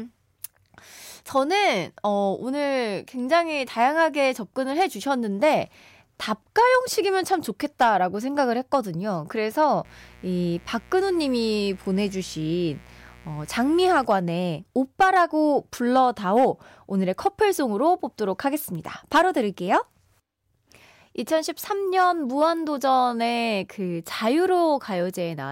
저는 어 오늘 굉장히 다양하게 접근을 해 주셨는데 답가 형식이면 참 좋겠다라고 생각을 했거든요. 그래서 이 박근우 님이 보내주신 어, 장미학원의 오빠라고 불러다오 오늘의 커플송으로 뽑도록 하겠습니다. 바로 들을게요. 2013년 무한도전의 그 자유로 가요제에